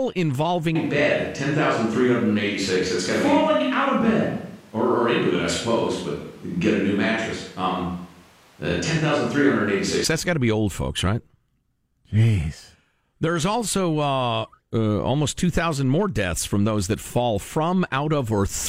involving bed, 10,386. That's got to be. Falling out of bed. Or, or into it, I suppose, but get a new mattress. Um, uh, 10,386. That's got to be old folks, right? Jeez. There's also uh, uh, almost 2,000 more deaths from those that fall from, out of, or